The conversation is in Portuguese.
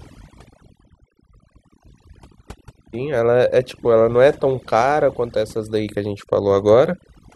Sim, ela é é, tipo, ela não é tão cara quanto essas daí que a gente falou agora,